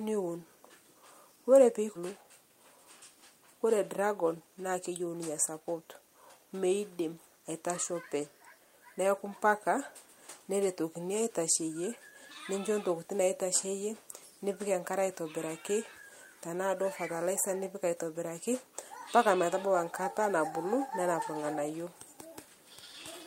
aun naa keyieu ninye support amu meidim aitasho openy niaku mpaka neretokini aitasheyie ninjo ntokiting naitasheyie nipik engare aitobiraki tenaa duo fertilizers nipik aitobiraki metabolism engata nabulu nenap ilnganayio